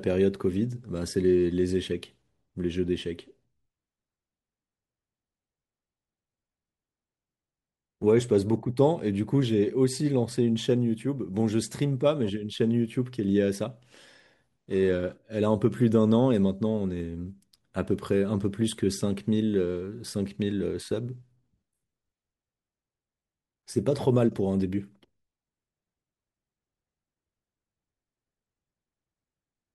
période Covid, bah, c'est les, les échecs, les jeux d'échecs. Ouais, je passe beaucoup de temps et du coup, j'ai aussi lancé une chaîne YouTube. Bon, je stream pas, mais j'ai une chaîne YouTube qui est liée à ça. Et euh, elle a un peu plus d'un an et maintenant on est à peu près un peu plus que 5000 euh, 5000 euh, subs. C'est pas trop mal pour un début.